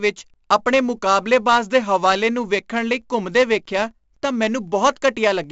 ਵਿੱਚ ਆਪਣੇ ਮੁਕਾਬਲੇਬਾਜ਼ ਦੇ ਹਵਾਲੇ ਨੂੰ ਵੇਖਣ ਲਈ ਘੁੰਮਦੇ ਵੇਖਿਆ ਤਾਂ ਮੈਨੂੰ ਬਹੁਤ ਘਟੀਆ